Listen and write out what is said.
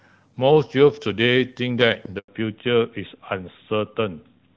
most youths today think that their future is uncertain